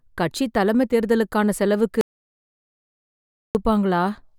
கட்சித் தலைமை தேர்தலுக்கான செலவுக்கு கொடுப்பாங்களா...